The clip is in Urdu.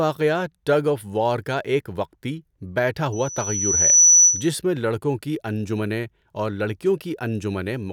واقعہ ٹگ آف وار کا ایک وقتی، بیٹھا ہوا تغیر ہے جس میں لڑکوں کی انجمنیں اور لڑکیوں کی انجمنیں